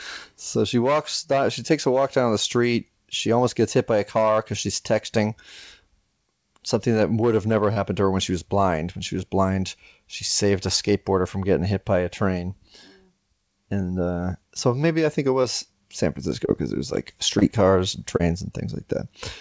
so she walks. Down, she takes a walk down the street. She almost gets hit by a car because she's texting. Something that would have never happened to her when she was blind. When she was blind, she saved a skateboarder from getting hit by a train. And uh, so maybe I think it was San Francisco because it was like streetcars and trains and things like that.